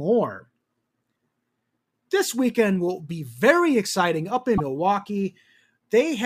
more. This weekend will be very exciting up in Milwaukee. They